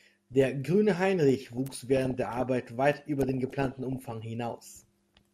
Der "Grüne Heinrich" wuchs während der Arbeit weit über den geplanten Umfang hinaus.